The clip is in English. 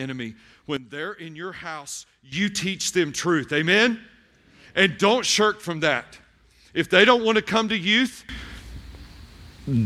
enemy. When they're in your house, you teach them truth. Amen? And don't shirk from that. If they don't want to come to youth,